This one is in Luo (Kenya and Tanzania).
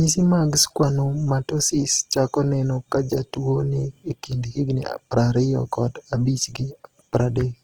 Ranyisi mag Schwannomatosis chako neno kajatuo ni ekind higni prariyo kod abich gi pradek.